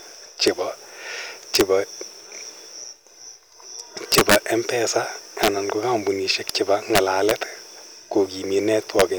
chepo M-pesa anan ko kampunishek chebo ng'alalet kokimit network